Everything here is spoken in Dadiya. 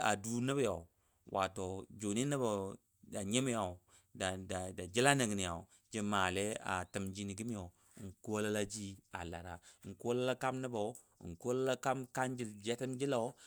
adu nəbi ja jyemi. ja jəla nən ja maalai a təmji no gəm yau n ku lala ji a lara n kulala kam nəbi. n kulalla kam ji jatəmo